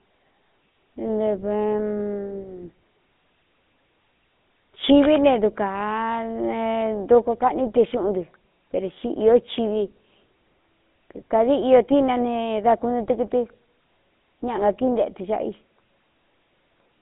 ɨvchiví ne dukā doko kaꞌní tɨ xuꞌún dɨ per i īó chiví kādi iō tína ne dá kunu tɨkɨtɨ ñaꞌa gakíinteꞌe tɨ xaꞌa i.